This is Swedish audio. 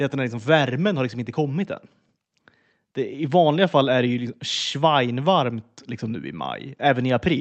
är att den här liksom värmen har liksom inte kommit än. Det, I vanliga fall är det ju liksom svinvarmt liksom nu i maj, även i april.